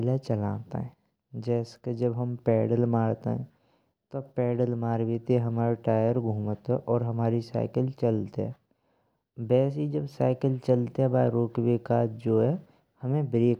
चालन्तायेइन। जैस के जब हम पैडल मारत हैं तो पैडल मारवे ते हमारो टायर घूमतुआ, और हमारी साइकल चलताये, वैसे ई जब साइकल चलताये तो बाय रोकवे काज ह्में ब्रेक